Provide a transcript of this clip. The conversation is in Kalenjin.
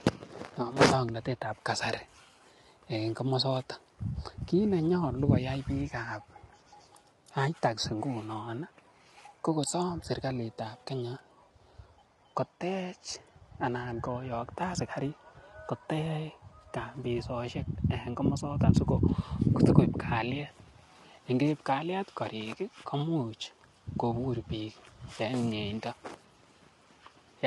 chebo moswoknatet ab kasari en komasato kit ne nyolu koyai bikap itax ngunon ko kosom serkalitab kenya kotech anan koyokto asikarik kotech kampisiek en komosaton asi koib kalyet ngeib kalyet korik komuch kobur bik en miendo